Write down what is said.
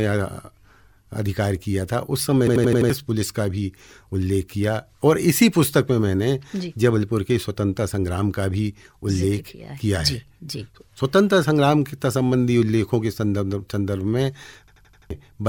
अधिकार किया था उस समय ब्रिटिश पुलिस का भी उल्लेख किया और इसी पुस्तक में मैंने जबलपुर के स्वतंत्रता संग्राम का भी उल्लेख किया, किया है जी स्वतंत्र संग्राम के संबंधी उल्लेखों के संदर्भ संदर्भ में